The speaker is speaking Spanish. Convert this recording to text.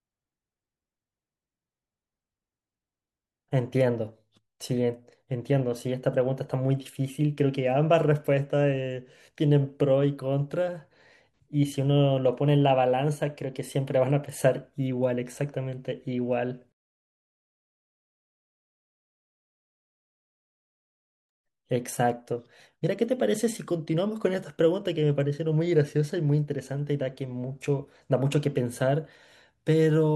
Entiendo. Sí, en- entiendo. Sí, esta pregunta está muy difícil. Creo que ambas respuestas eh, tienen pro y contra. Y si uno lo pone en la balanza, creo que siempre van a pesar igual, exactamente igual. Exacto. Mira, ¿qué te parece si continuamos con estas preguntas que me parecieron muy graciosas y muy interesantes y da que mucho, da mucho que pensar? Pero